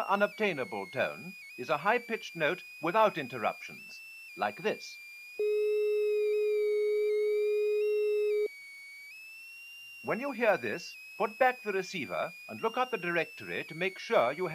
unobtainable tone is a high-pitched note without interruptions, like this. When you hear this, put back the receiver and look up the directory to make sure you